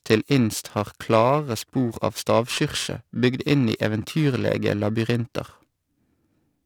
til inst har klare spor av stavkyrkje, bygd inn i eventyrlege labyrintar.